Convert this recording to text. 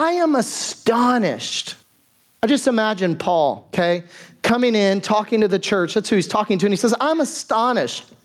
I am astonished. I just imagine Paul, okay, coming in, talking to the church. That's who he's talking to. And he says, I'm astonished